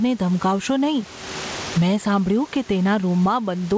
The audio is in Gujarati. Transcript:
ધમકાવશો નહીં. મેં સાંભળ્યું કે તેના રૂમમાં બંદૂક